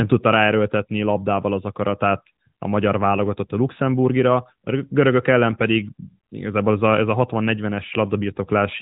tudta ráerőltetni labdával az akaratát a magyar válogatott a luxemburgira, a görögök ellen pedig igazából ez a, ez a 60-40-es labdabirtoklási